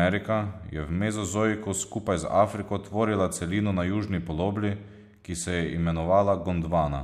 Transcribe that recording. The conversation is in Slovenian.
Amerika je v mezozoiku skupaj z Afriko tvorila celino na južni polobli, ki se je imenovala Gondvana.